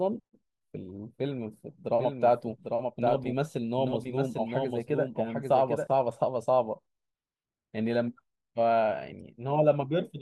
في الفيلم في الدراما بتاعته ان هو بيمثل ان هو مظلوم او حاجه زي كده كان صعبه صعبه صعبه صعبه يعني لما ف- يعني ان هو لما بيرفض